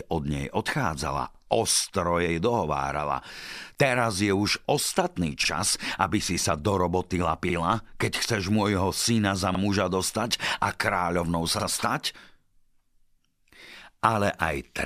od nej odchádzala, ostro jej dohovárala. Teraz je už ostatný čas, aby si sa do roboty lapila, keď chceš môjho syna za muža dostať a kráľovnou sa stať. Ale aj